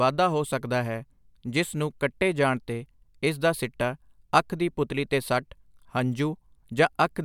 ਵਾਧਾ ਹੋ ਸਕਦਾ ਹੈ, ਜਿਸ ਨੂੰ ਕੱਟੇ ਜਾਣ 'ਤੇ ਇਸ ਦਾ ਸਿੱਟਾ ਅੱਖ ਦੀ ਪੁਤਲੀ ਤੇ ਸੱਟ, ਹੰਝੂ, ਜਾਂ ਅੱਖ